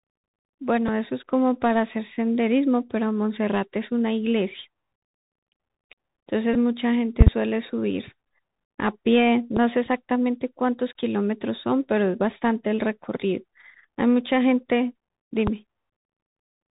Bueno, eso es como para hacer senderismo, pero Monserrate es una iglesia. Entonces mucha gente suele subir a pie. No sé exactamente cuántos kilómetros son, pero es bastante el recorrido. Hay mucha gente, dime.